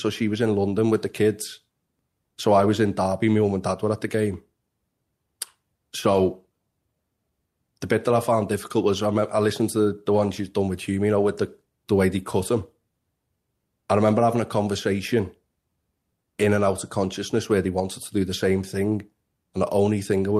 so she was in London with the kids. So I was in Derby. My mum and dad were at the game. So the bit that I found difficult was I, listened to the one she's done with Hume, you know, with the, the way they cut him. I remember having a conversation in and out of consciousness where they wanted to do the same thing. And the only thing I